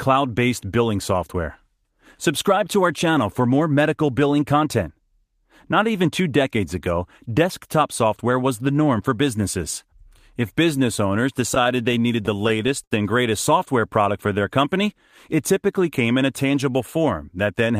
cloud based billing software. Subscribe to our channel for more medical billing content. Not even two decades ago, desktop software was the norm for businesses. If business owners decided they needed the latest and greatest software product for their company, it typically came in a tangible form that then